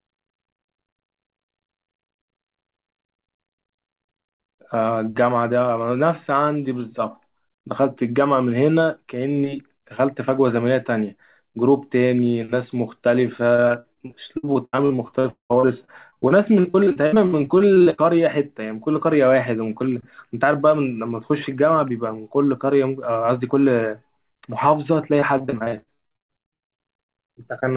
آه، الجامعة ده أنا نفس عندي بالظبط دخلت الجامعة من هنا كأني دخلت فجوة زمنية تانية جروب تاني ناس مختلفة أسلوب وتعامل مختلف خالص وناس من كل تقريبا من كل قرية حتة يعني من كل قرية واحد ومن كل أنت عارف بقى من... لما تخش الجامعة بيبقى من كل قرية ممكن- آه، قصدي كل محافظة تلاقي حد معاك أنت كان